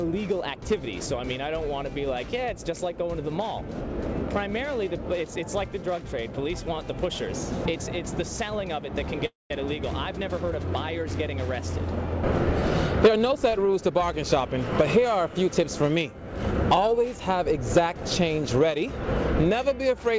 illegal activity, so I mean, I don't want to be like, yeah, it's just like going to the mall. Primarily, the, it's, it's like the drug trade. Police want the pushers. It's, it's the selling of it that can get illegal. I've never heard of buyers getting arrested. There are no set rules to bargain shopping, but here are a few tips from me. Always have exact change ready. Never be afraid